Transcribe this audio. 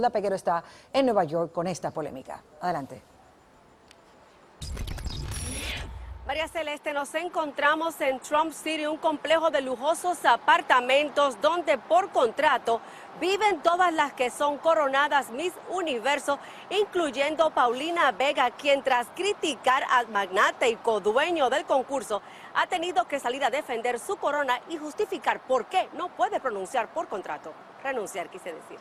Peguero está en Nueva York con esta polémica. Adelante. María Celeste, nos encontramos en Trump City, un complejo de lujosos apartamentos donde por contrato viven todas las que son coronadas Miss Universo, incluyendo Paulina Vega, quien tras criticar al magnate y codueño del concurso, ha tenido que salir a defender su corona y justificar por qué no puede pronunciar por contrato. Renunciar, quise decir.